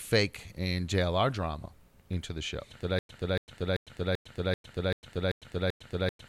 fake and JLR drama into the show. That I